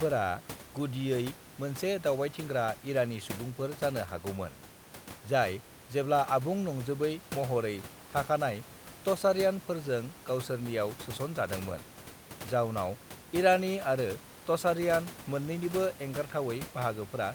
गुदियै मोनसे दावबायथिंग्रा इरानी सुबुंफोर जानो हागौमोन, जाय जेब्ला आबुं नंजोबै महरै थाखानाय टचारियानफोरजों गावसोरनियाव सोसन जादोंमोन, जाउनाव इरानी आरो टचारियान मोन्नैनिबो एंगारथावै बाहागोफोरा